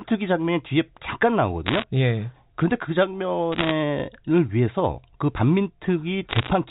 장면이 뒤에 잠깐 나오거든요. 예. 그런데 그 장면을 위해서 그 반민특위 재판